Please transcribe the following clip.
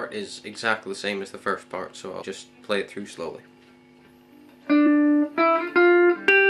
part is exactly the same as the first part, so I'll just play it through slowly.